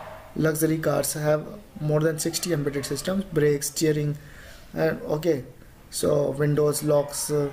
luxury cars have more than 60 embedded systems brakes steering and okay so windows locks uh,